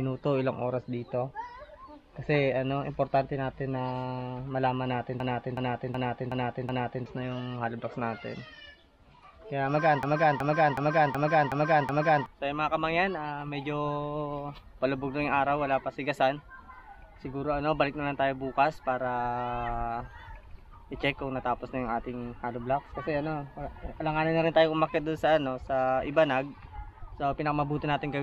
minuto ilang oras dito kasi ano importante natin na malaman natin na yung Roblox natin kaya mag-aantay so yung mga kamangyan uh, ah, medyo palubog na yung araw wala pa sigasan siguro ano balik na lang tayo bukas para i-check kung natapos na yung ating hollow blocks kasi ano alanganin na rin tayo umakyat doon sa ano sa Ibanag so pinakamabuti natin gawin